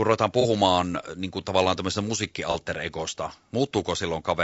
kuin ruvetaan puhumaan niin kuin tavallaan tämmöisestä musiikkialter egosta. Muuttuuko silloin kaveri